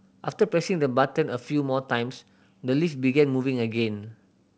after pressing the button a few more times the lift began moving again